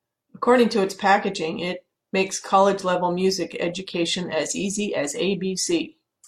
According to its packaging it "Makes College-Level Music Education as Easy as A-B-C!".